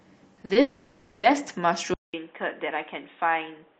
this best Mushroom Beancurd that I can find